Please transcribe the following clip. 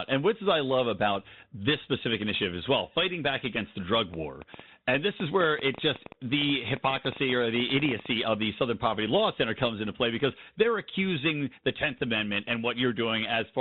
And what I love about this specific initiative as well, fighting back against the drug war and this is where it just the hypocrisy or the idiocy of the Southern Poverty Law Center comes into play because they're accusing the 10th Amendment and what you're doing as far